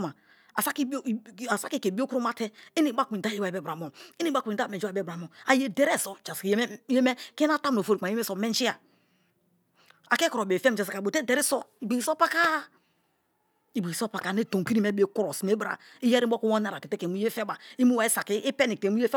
ma a saki ke biokromate eneba-a kuma indaye wari bra mon ene ba-a kuma inde a menji wari bra mo, aye derie so jasaki yeme kmiyanabo ofori so jasaki yeme menjina, ake kro bii fem jasaki a bote deri so igbigi so paka-a igbigi so paka-a ane tomikiri me bio kuro sime bara, iyeri moku one naira okite ke mu ye feba, i mu wai saki i peny ke mu ye fa,